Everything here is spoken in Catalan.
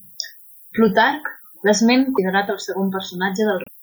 Plutarc l'esment considerat el segon personatge del